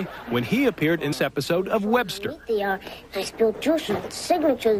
when he appeared in this episode of Webster. I uh, spilled juice the signature's